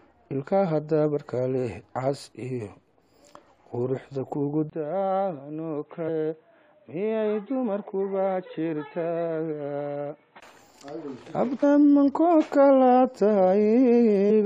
ilkaha dabarka leh cas iyo quruxda kugu daanoo kale miyay dumarkuba jirtaa abti dhammanko kala tahay qalbiga